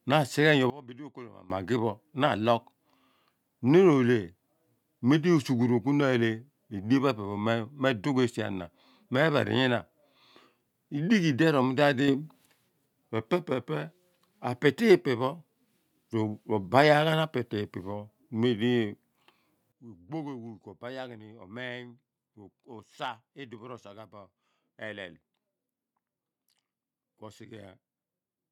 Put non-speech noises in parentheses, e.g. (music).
na asighe nyopo abidi rikol ghan bo mo amaji pho na alogh na oohle mem lo isughuron ku na ahle bin edien epeh pho me dugh esi ana mephor nyina idighi idi erol maadi (unintelligible) apitipi pho robayagh apitipi pho maybe egbogh eghuuay kobayagh osah ulipho r'osa ghan bo elel ku osighe